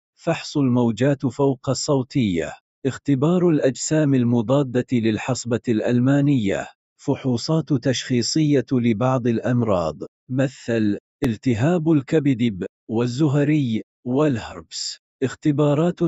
فحص الموجات فوق الصوتية اختبار الأجسام المضادة للحصبة الألمانية فحوصات تشخيصية لبعض الأمراض مثل التهاب الكبد والزهري والهربس اختبارات